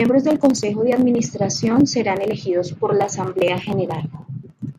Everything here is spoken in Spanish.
miembros del Consejo de Administración serán elegidos por la Asamblea General.